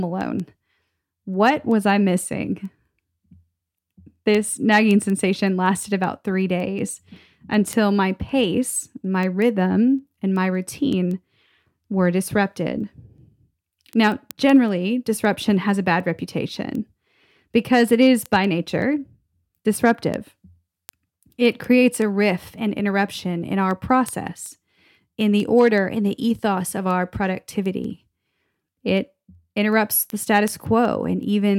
Alone. What was I missing? This nagging sensation lasted about three days until my pace, my rhythm, and my routine were disrupted. Now, generally, disruption has a bad reputation because it is by nature disruptive. It creates a rift and interruption in our process, in the order, in the ethos of our productivity. It interrupts the status quo and even